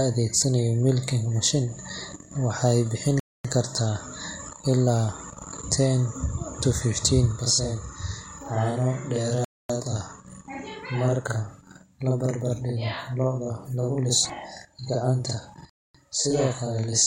adeegsanayo milking machine waxay bixin kartaa ilaa ten to fifteen percent caano dheeraad ah marka la barbardhigo lo’da lagu liso gacanta. Sidoo kale, lisidda mashiinka